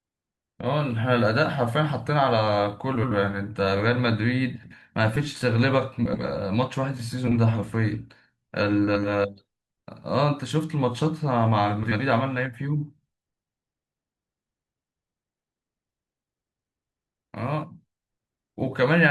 اه إن إحنا الأداء حرفيا حاطين على كله يعني انت ريال مدريد ما عرفتش تغلبك آه، ماتش واحد السيزون ده حرفيا ال... اه آه، انت شفت الماتشات مع مدريد عملنا ايه فيهم اه وكمان يعني